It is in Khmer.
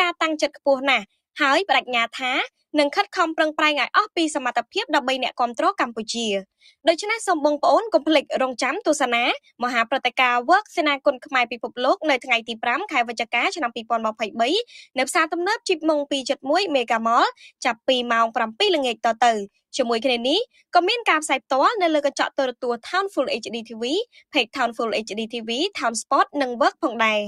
ការតាំងចិត្តខ្ពស់ណាស់ហើយបដិញ្ញាថានឹងខិតខំប្រឹងប្រែងឲ្យអស់ពីសមត្ថភាពដើម្បីអ្នកគ្រប់គ្រងកម្ពុជាដូច្នេះសូមបងប្អូនកុំភ្លេចរងចាំទស្សនាមហាព្រឹត្តិការណ៍ Work សេនាគុណខ្មែរពិភពលោកនៅថ្ងៃទី5ខែវិច្ឆិកាឆ្នាំ2023នៅផ្សារទំនើបជីបម៉ុង271 Mega Mall ចាប់ពីម៉ោង7ល្ងាចតទៅជាមួយគ្នានេះក៏មានការផ្សាយផ្ទាល់នៅលើកញ្ចក់ទូរទស្សន៍ Town Full HD TV Page Town Full HD TV Town Sport និង Work ផងដែ